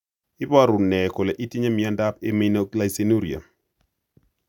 Iporu ne kole itinye miondap Iminoglycinuria?